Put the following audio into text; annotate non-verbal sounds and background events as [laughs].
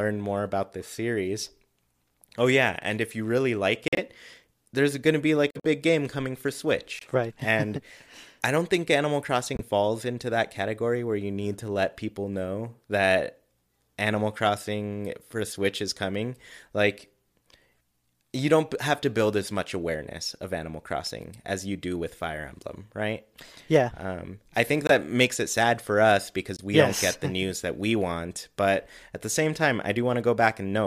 learn more about this series. Oh, yeah. And if you really like it, there's going to be like big game coming for Switch. Right. [laughs] and I don't think Animal Crossing falls into that category where you need to let people know that Animal Crossing for Switch is coming. Like, you don't have to build as much awareness of Animal Crossing as you do with Fire Emblem, right? Yeah. Um, I think that makes it sad for us because we yes. don't get the [laughs] news that we want. But at the same time, I do want to go back and note